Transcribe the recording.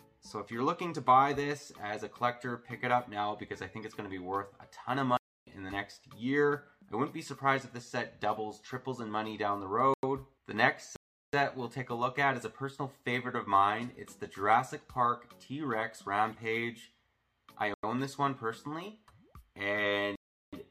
So if you're looking to buy this as a collector, pick it up now because I think it's gonna be worth a ton of money in the next year. I wouldn't be surprised if this set doubles, triples in money down the road. The next set we'll take a look at is a personal favorite of mine. It's the Jurassic Park T-Rex Rampage. I own this one personally, and